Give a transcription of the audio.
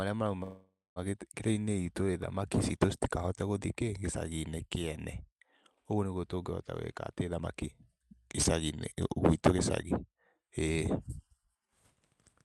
marĩa marauma kĩrĩainĩ itũ rĩ, thamaki citũ citikahote gũthi kĩ, gĩcagi-inĩ kĩene. Ũguo nĩguo tũngĩhota gũĩkatĩ thamaki gĩcagi-inĩ gwitũ gĩcagi, ĩĩ.